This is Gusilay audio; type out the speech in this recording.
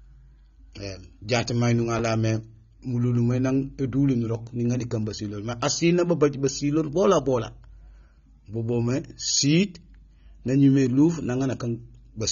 Jaat may nuŋanla mé mulunlumay nang éduliin nurok nuŋa nikaan basiloor. Mais asiil nababaaj basiloor bola bola bo boomé siit nañumé éluuf naŋa nakaan